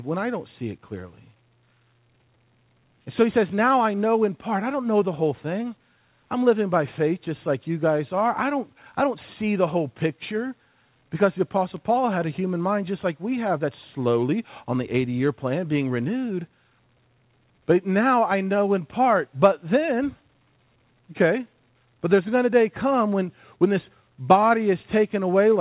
when I don't see it clearly. And so he says, now I know in part. I don't know the whole thing. I'm living by faith just like you guys are. I don't, I don't see the whole picture because the Apostle Paul had a human mind just like we have that's slowly on the 80 year plan being renewed. But now I know in part. But then, okay, but there's going to day come when when this body is taken away